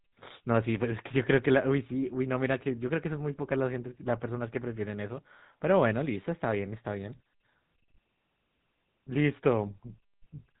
No, sí, pues es que yo creo que la, uy, sí, uy, no, mira que yo creo que son muy pocas las gentes, las personas que prefieren eso. Pero bueno, listo, está bien, está bien. Listo.